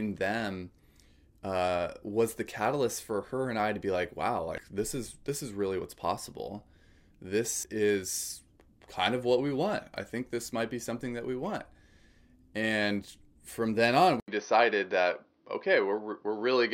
in them uh, was the catalyst for her and I to be like, wow, like this is this is really what's possible. This is kind of what we want. I think this might be something that we want. And from then on, we decided that okay, we're we're really